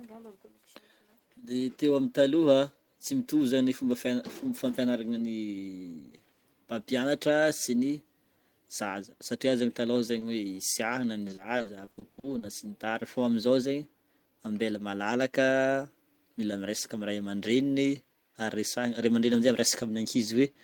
De teo amin'ny taloha, tsy mitovy zany ny fomba fiana- fomba fampianaragnan'ny mpampianatra sy ny zaza satria zegny talôha zegny hoe siahina ny zaza, popohana sy ny tariny fô amizô zegny ambela malalaka, mila miresaka amin'ny ray amandreniny ary resahi- ray amandreny am'zay miresaka amin'ny ankizy hoe